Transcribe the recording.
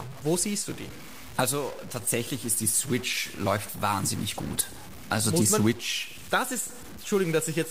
Wo siehst du die? Also tatsächlich ist die Switch läuft wahnsinnig gut. Also muss die Switch. Das ist Entschuldigung, dass ich jetzt